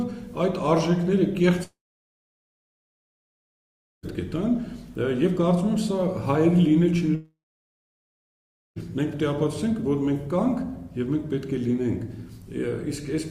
այդ արժեքները կեղծ պետք է տան եւ կարծում եմ սա հայերի լինել չլինելու մենք պետք է ապացուցենք որ մենք կանք եւ մենք պետք է լինենք իսկ